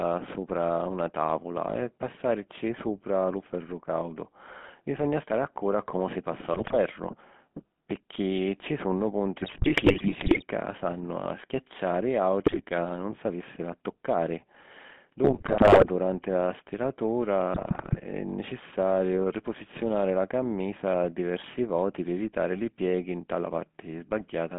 supra una tavula e passaricci supra lu ferru càudu. Bisogna stari accura a comu si passa lu ferru, picchì ci su’ punti spicìfici ca s’hannu a scacciari e àutri ca nun s’avìssiru a tuccari. Dunca, duranti la stiratura, è necessariu ripusiziunari la cammisa diversi voti pi evitari li pieghi nta la parti sbagghiata